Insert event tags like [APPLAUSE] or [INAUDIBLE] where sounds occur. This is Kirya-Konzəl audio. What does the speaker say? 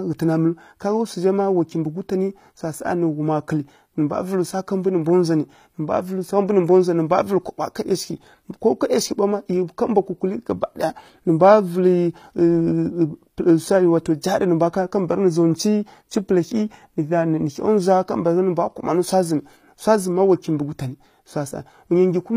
ghǝtǝna mǝlǝw ka ngga swu zha ma wa kimbǝ gutan nǝ za saˈa nǝ ghuma kǝlǝ, nǝ mbwa vǝlǝ swa mbwi nǝ mbwa ndzwa nǝ, nǝ mbwa vǝlǝ mbwi nǝ mbwa ndzwa nǝ vǝlǝ kaɓowa ka ˈyashighǝ ko ká ˈyashighǝ ɓaw ma tǝimɨ ka mbwa kukulǝ gaba ɗaya nǝ mbwa vǝlǝ [HESITATION] [UNINTELLIGIBLE] jarǝ nǝ mbwa ká kambǝragha nǝ za unci pǝla hyi nǝ hya ndzwa [UNINTELLIGIBLE] nǝ mbwa kumanǝ swa zǝmǝ, swa zǝmǝ má kimbǝ gutan ghǝzǝ swara saá. Wa nya nggyi kuma